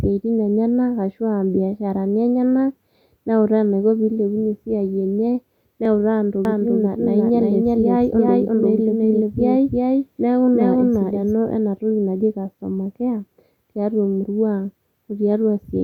isiatin enyenak ashua imbiasharani enyenak , neuta eniko pee eiterunyie esiai enye ,neutaa ntokitin nainyial esiai , ontokitin nailepunyie esiai, niaku ina esidano ena toki naji customer care tiatua emurua ang ,tiatua